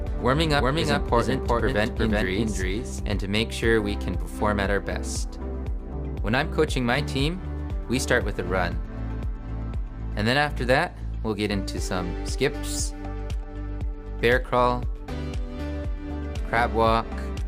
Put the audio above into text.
Warming up is important to prevent injuries and to make sure we can perform at our best. When I'm coaching my team, we start with a run. And then after that, we'll get into some skips, bear crawl, crab walk,